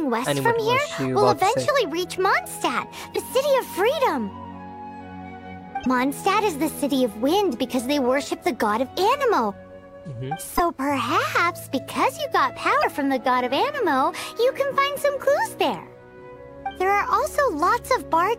heading west Anyone from here, we'll eventually reach Mondstadt, the city of freedom. Mondstadt is the city of wind because they worship the god of Anemo. Mm -hmm. So perhaps because you got power from the god of Anemo, you can find some clues there. There are also lots of bards